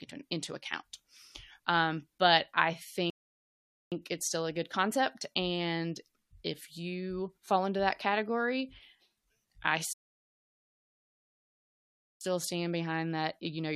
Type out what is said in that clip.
to, into account. Um, but I think it's still a good concept, and if you fall into that category, I still stand behind that. You know